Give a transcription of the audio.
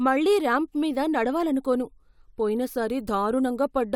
మళ్లీ ర్యాంప్ మీద నడవాలకోను. పోయినసారి దారుణంగా పడ్డాను.